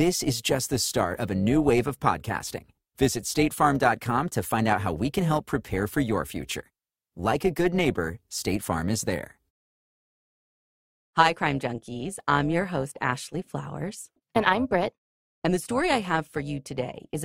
This is just the start of a new wave of podcasting. Visit statefarm.com to find out how we can help prepare for your future. Like a good neighbor, State Farm is there. Hi, Crime Junkies. I'm your host, Ashley Flowers. And I'm Brit. And the story I have for you today is